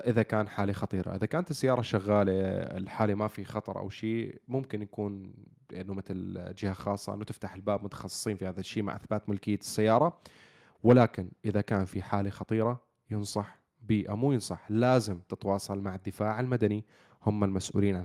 اذا كان حالي خطيره اذا كانت السياره شغاله الحاله ما في خطر او شيء ممكن يكون انه مثل جهه خاصه انه تفتح الباب متخصصين في هذا الشيء مع اثبات ملكيه السياره ولكن اذا كان في حاله خطيره ينصح بي او مو ينصح لازم تتواصل مع الدفاع المدني هم المسؤولين عن